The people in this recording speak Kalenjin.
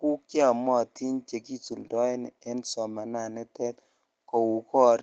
cheomotin en somananiton ko korik